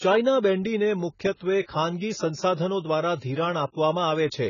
China બેન્ડીને મુખ્યત્વે ખાનગી સંસાધનો દ્વારા ધિરાણ આપવામાં આવે છે.